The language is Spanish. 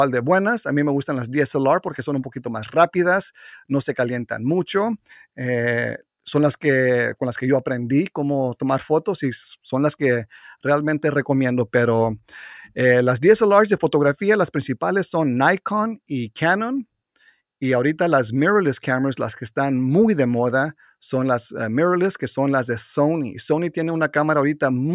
de buenas. A mí me gustan las DSLR porque son un poquito más rápidas, no se calientan mucho. Eh, son las que con las que yo aprendí cómo tomar fotos y son las que realmente recomiendo, pero eh, las DSLRs de fotografía, las principales son Nikon y Canon. Y ahorita las mirrorless cameras, las que están muy de moda, son las eh, mirrorless, que son las de Sony. Sony tiene una cámara ahorita muy,